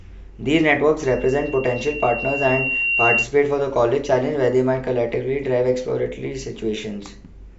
these networks represent potential partners and participants for the college challenge where they may collectively drive exploratory solutions